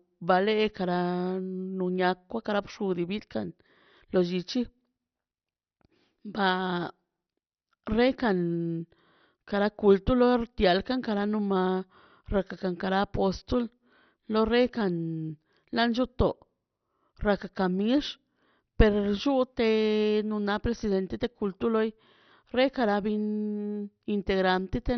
ubale kara niniakwara xudibika lo llichi ba rekan kara kulton lortiakan kara a no ma rakaka karopon stol lo rekan lan chuto raka ka mix per llute nuna presidente nuna kulto loi rekara bin integrante te